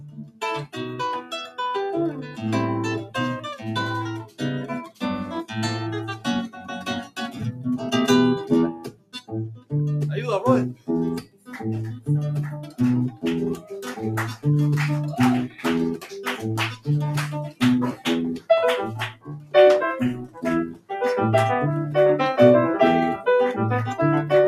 wood.